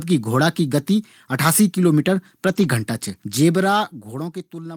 जबकि घोड़ा की गति अट्ठासी किलोमीटर पर घंटा च। जैब्रा घोड़ों की तुलना